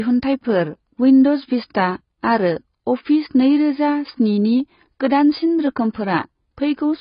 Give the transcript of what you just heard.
दिहुन्थायफोर, Windows Vista आरो Office नैरोजा स्निनि गोदानसिन रोखोमफोरा फेगौ